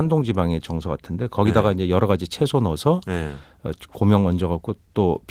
산동 지방의 정서 같은데 거기다가 네. 이제 여러 가지 채소 넣어서 네. 어, 고명 얹어갖고 또